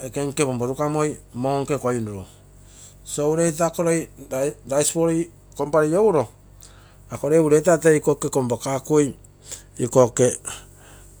oke nke pomporukamoi moo nke koinuru so ureita ako loi rice poll komparei ouro ako loi ureita toi iko oke kompakakui, iko oke